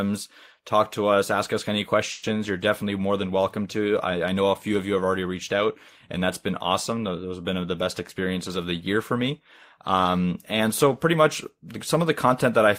talk to us, ask us any questions. You're definitely more than welcome to. I, I know a few of you have already reached out, and that's been awesome. Those have been the best experiences of the year for me. Um, and so, pretty much, some of the content that I